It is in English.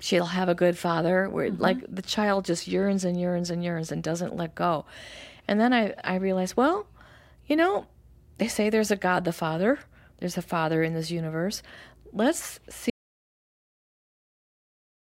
she'll have a good father where mm-hmm. like the child just yearns and yearns and yearns and doesn't let go. And then I, I realize, well, you know, they say there's a God the Father. There's a father in this universe let's see,